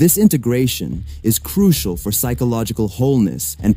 This integration is crucial for psychological wholeness and